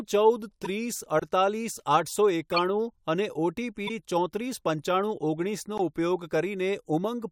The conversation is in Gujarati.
ચૌદ ત્રીસ અડતાલીસ આઠસો એકાણું અને ઓટીપી ચોત્રીસ પંચાણું ઓગણીસનો ઉપયોગ કરીને ઉમંગ